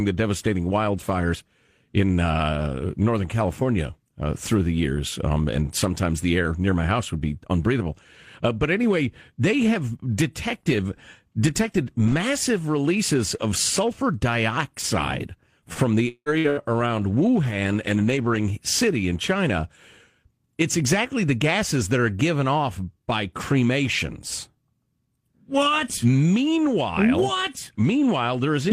the devastating wildfires in uh, Northern California uh, through the years, um, and sometimes the air near my house would be unbreathable. Uh, but anyway, they have detective detected massive releases of sulfur dioxide from the area around Wuhan and a neighboring city in China. It's exactly the gases that are given off by cremations. What? Meanwhile, what? Meanwhile, there is.